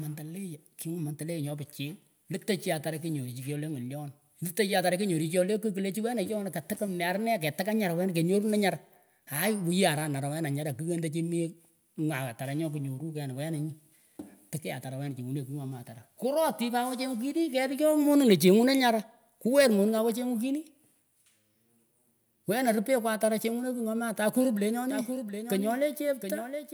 mandeleo kingun amdeleo nyoh pichiy litah chih atarah knyoruh chih kyoleh ngalyon litachih atarah knyoruh kyoleh kigh klah chih wenah yoh anah katih kimnee arnen ketikah nyarah kenyorunah nyarah aai wiyah arah naah wena nyarah kigh endechi min mwagh atarah nyoh knyoruh wenah nyi tikeh atarah wenah chenguneh kigh nyomih atarah kurot chin pat wah chenguh kiini keyoh moning awah chenguh kiinih wenah ripeh kwahtarah chenyunah kigh nyomih atay kurip lenyonih kahnyoleh cheptan